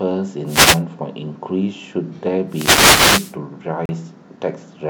first in line for an increase should there be A need to raise tax